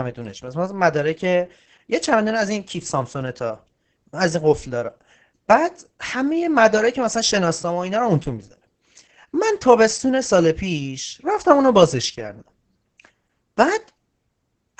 چمدونش مثلا مدارک یه چمدون از این کیف سامسونتا از این قفل داره بعد همه مدارک مثلا شناسنامه و اینا رو اون تو میذاره من تابستون سال پیش رفتم اونو بازش کردم بعد